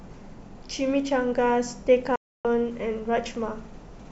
Chimichangas Tekkadon and Rajma